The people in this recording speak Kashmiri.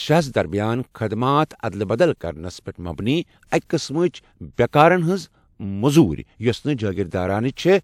بادشاہس درمِیان خٕدمات ادلہٕ بَدل کرنس پٮ۪ٹھ مبنی، اَکہِ قٕسمٕچ بٮ۪گارِ ہِنٛز موٚزورۍ یۄسہٕ نہٕ جٲگیٖردارانہٕ چھےٚ